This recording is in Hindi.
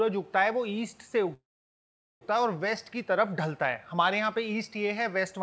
उगता है वो ईस्ट से उगता है और वेस्ट की तरफ ढलता है हमारे यहाँ पे ईस्ट ये है वेस्ट